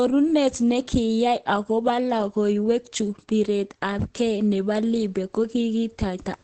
Arorunet nekaigai akobo logoiwek chu biret ab ge nebo Libya :Kikiititano